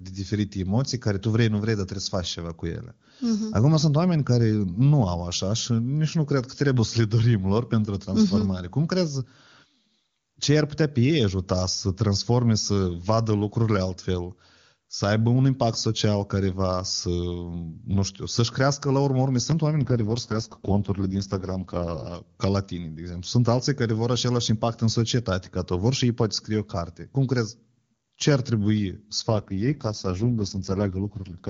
de diferite emoții care tu vrei, nu vrei, dar trebuie să faci ceva cu ele. Uh-huh. Acum sunt oameni care nu au așa și nici nu cred că trebuie să le dorim lor pentru transformare. Uh-huh. Cum crezi ce ar putea pe ei ajuta să transforme, să vadă lucrurile altfel, să aibă un impact social care va să, nu știu, să-și crească la urmă urme. Sunt oameni care vor să crească conturile de Instagram ca, ca la tine, de exemplu. Sunt alții care vor același impact în societate ca adică tău, vor și ei poate scrie o carte. Cum crezi? Ce ar trebui să facă ei ca să ajungă să înțeleagă lucrurile ca